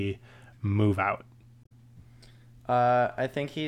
move out? Uh, I think he's